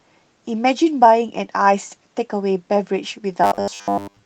imagine buying an iced takeaway beverage without a straw